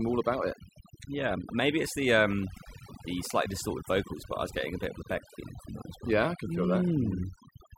all about it. Yeah, maybe it's the um, the slightly distorted vocals, but I was getting a bit of a Beck feeling from that as well. Yeah, I can feel mm. that.